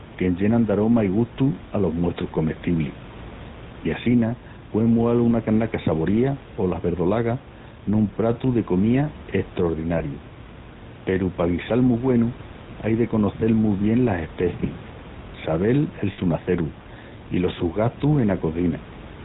qu'enllenan d'aroma i gustu alos muestrus comestiblis i assina puein mual una carnaca sin gustu o las verdolagas, nun pratu de comía estrordinariu. Peru pa guisal mu güenu, ai de conocel mu bien las especiis, sabel el su naceru i los sus gastus ena cozina.